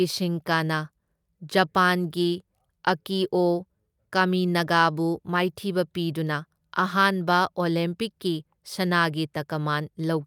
ꯒꯤꯁꯤꯡꯀꯅ ꯖꯄꯥꯟꯒꯤ ꯑꯀꯤꯑꯣ ꯀꯥꯃꯤꯅꯥꯒꯥꯕꯨ ꯃꯥꯏꯊꯤꯕ ꯄꯤꯗꯨꯅ ꯑꯍꯥꯟꯕ ꯑꯣꯂꯦꯝꯄꯤꯛꯀꯤ ꯁꯅꯥꯒꯤ ꯇꯛꯀꯃꯥꯟ